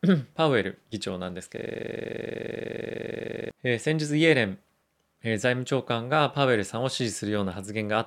パウエル議長なんですけえー、先日イエレン、えー、財務長官がパウエルさんを支持するような発言があっ